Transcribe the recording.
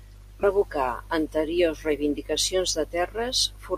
revocar anteriors reivindicacions de terres